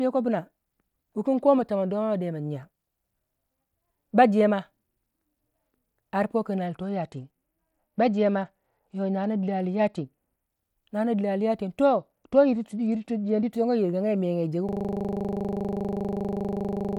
yokobina wukin koh ma do mwan do ma mde ma jya ba jema ar pokin al to nigabu teng ba jema yoyi nana dilo alya teng nana dilo al ya teng toh toh yir tu chudiyir tu yo yi regagya yi mega yi jeguko